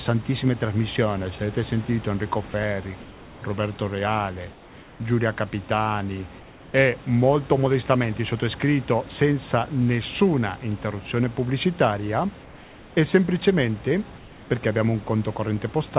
interessantissime trasmissioni, se avete sentito Enrico Ferri, Roberto Reale, Giulia Capitani e molto modestamente sottoscritto senza nessuna interruzione pubblicitaria, è semplicemente perché abbiamo un conto corrente postale